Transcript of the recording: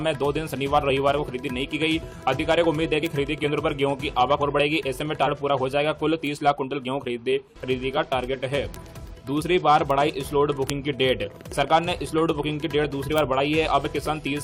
में दो दिन शनिवार रविवार को खरीदी नहीं की गई अधिकारियों को उम्मीद है कि खरीदी केंद्र पर गेहूं की आवक और बढ़ेगी ऐसे में टारगेट पूरा हो जाएगा कुल तीस लाख कुंटल गेहूँ खरीदे खरीदी का टारगेट है दूसरी बार बढ़ाई स्लोड बुकिंग की डेट सरकार ने स्लोड बुकिंग की डेट दूसरी बार बढ़ाई है अब किसान तीस